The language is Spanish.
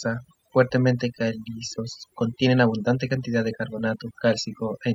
fuertemente calizos, contienen abundante cantidad de carbonato cálcico en